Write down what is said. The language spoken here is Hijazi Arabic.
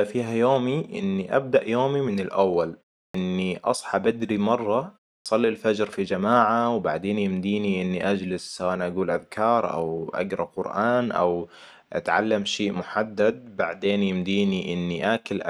فيها يومي إني أبدأ يومي من الأول إني أصحى بدري مره أصلي الفجر في جماعة وبعدين يمديني إني اجلس سواء اقول أذكار او أقرا قرآن او أتعلم شيء محدد بعدين يمديني اني أكل